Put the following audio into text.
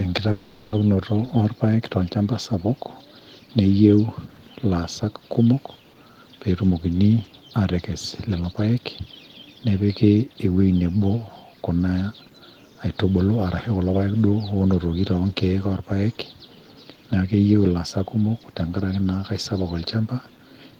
enkitayunoto oo irpaek toolchamba sapuk, neyieu ilaasak kumok peetumokini aatekes lelopaek nepiki ewoji nebo kuna aitubulu arashu kulo paek duoo onotoki te kulo keek oo irpaek naa keyieu ilaasak kumok te nkaraki naa kaisapuk olchamba